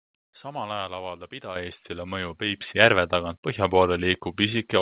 Samal ajal avaldab Ida-Eestile mõju Peipsi järve tagant põhja poole liikuv pisike